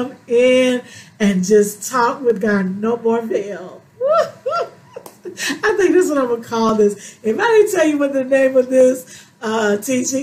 in and just talk with God. No more veil. I think this is what I'm going to call this. If I didn't tell you what the name of this uh, teaching